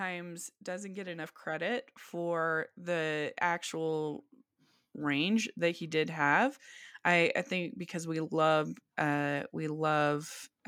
sometimes doesn't get enough credit for the actual range that he did have i i think because we love uh we love